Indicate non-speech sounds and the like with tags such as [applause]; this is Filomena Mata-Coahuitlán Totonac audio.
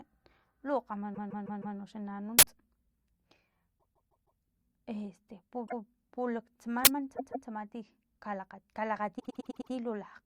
[noise] lo kgama no xa nanunts este pulak tsama man tsama kalakgati lu lakgkgam